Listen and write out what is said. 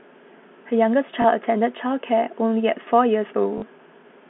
her youngest child attended childcare only at four years old